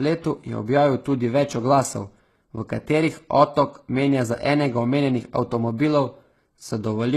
spletu je objavil tudi več oglasov, v katerih otok menja za enega omenjenih avtomobilov, zadovoljil